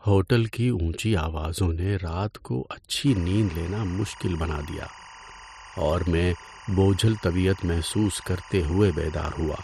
Hotel کی اونچی آوازوں نے رات کو اچھی نیند لینا مشکل بنا دیا، اور میں بوجھل طبیعت محسوس کرتے ہوئے بیدار ہوا۔